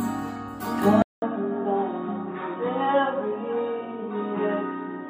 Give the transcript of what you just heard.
every